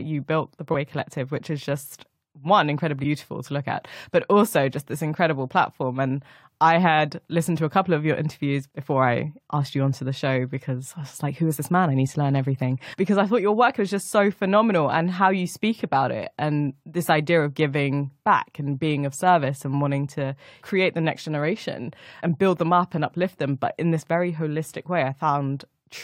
you built the broadway collective which is just one incredibly beautiful to look at, but also just this incredible platform. And I had listened to a couple of your interviews before I asked you onto the show because I was like, who is this man? I need to learn everything. Because I thought your work was just so phenomenal and how you speak about it and this idea of giving back and being of service and wanting to create the next generation and build them up and uplift them, but in this very holistic way, I found